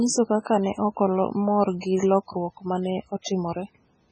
onyiso kaka ne ok omor gi lokruok ma ne otimore